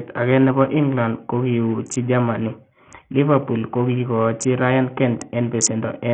akee nebo England kokiuuuchi Germany, Liverpool kokikoochi Ryan Kent en besendoo en